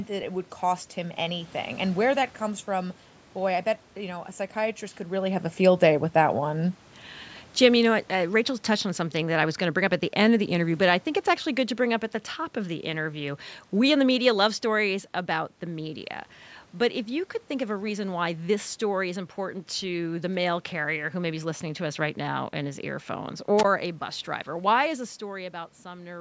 that it would cost him anything. And where that comes from, boy, I bet, you know, a psychiatrist could really have a field day with that one. Jim, you know, uh, Rachel touched on something that I was going to bring up at the end of the interview, but I think it's actually good to bring up at the top of the interview. We in the media love stories about the media. But if you could think of a reason why this story is important to the mail carrier who maybe is listening to us right now in his earphones or a bus driver, why is a story about Sumner